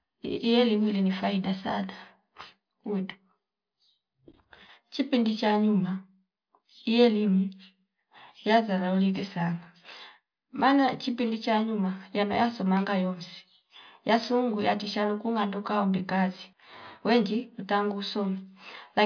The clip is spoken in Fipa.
ielimu lini faida sana kuwetu. Chipindi cha nyuma ielimu ya zaraulike sana maana chipindi cha nyuma yano yasomanga yonsi yasungu yatisha lukunga ndoka undi kazi wenji utangu soma